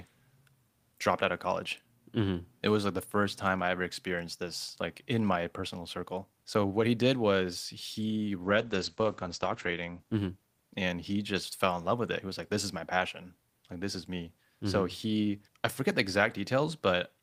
dropped out of college. Mm-hmm. It was like the first time I ever experienced this, like in my personal circle. So what he did was he read this book on stock trading, mm-hmm. and he just fell in love with it. He was like, "This is my passion. Like this is me." Mm-hmm. So he, I forget the exact details, but